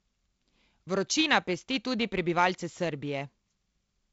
Vročina pesti tudi prebivalce Srbije.